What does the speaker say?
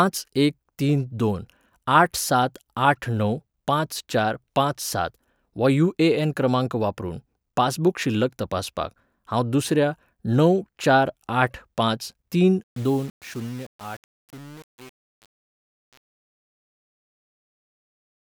पांच एक तीन दोन आठ सात आठ णव पांच चार पांच सात हो युएएन क्रमांक वापरून, पासबुक शिल्लक तपासपाक, हांव दुसऱ्या णव चार आठ पांच तीन दोन शुन्य आठ शुन्य एक णव ह्या मोबायल क्रमांकावेल्यान ईपीएफओ